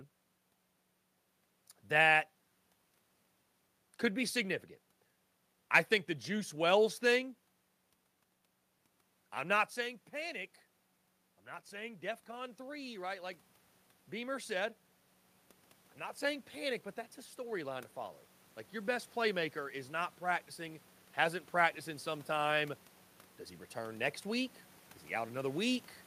that could be significant. I think the Juice Wells thing, I'm not saying panic. I'm not saying DEFCON 3, right? Like Beamer said, I'm not saying panic, but that's a storyline to follow. Like your best playmaker is not practicing, hasn't practiced in some time. Does he return next week? Is he out another week?